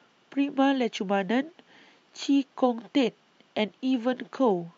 Prema Letchumanan Chee Kong Tet and Evon Kow